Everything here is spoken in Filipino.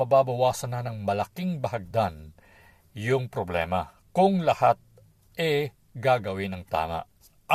mababawasan na ng malaking bahagdan yung problema kung lahat e eh, gagawin ng tama.